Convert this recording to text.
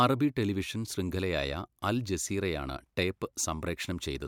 അറബി ടെലിവിഷൻ ശൃംഖലയായ അൽ ജസീറയാണ് ടേപ്പ് സംപ്രേക്ഷണം ചെയ്തത്.